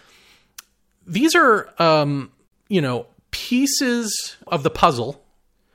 These are, um, you know, pieces of the puzzle,